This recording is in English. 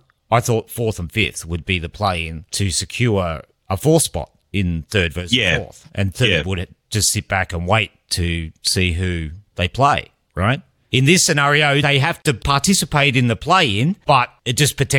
I thought fourth and fifth would be the play in to secure a four spot in third versus yeah. fourth, and third yeah. would just sit back and wait to see who they play. Right. In this scenario, they have to participate in the play in, but it just